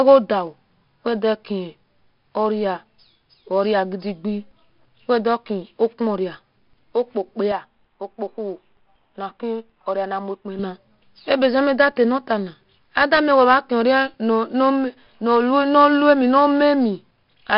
egodiao wedakioria oriagbige wedakioporia opokpa opawho nikioma abize menitanatani anmi anmiwemakira